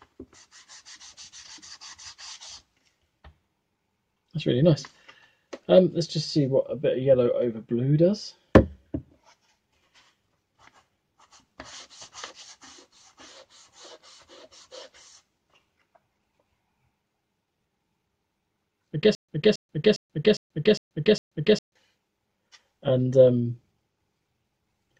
That's really nice. Um, let's just see what a bit of yellow over blue does. I guess and um,